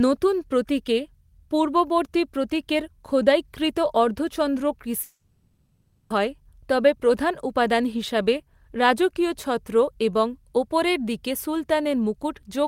নতুন প্রতীকে, পূর্ববর্তী প্রতীকের, খোদাইকৃত অর্ধচন্দ্র ক্রিসেন্ট হয়, তবে প্রধান উপাদান হিসাবে, রাজকীয় ছত্র এবং ওপরের দিকে সুলতানের মুকুট যোগ